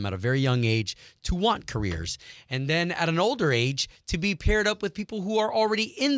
at a very young age to want careers, and then at an older age to be paired up with people who are already in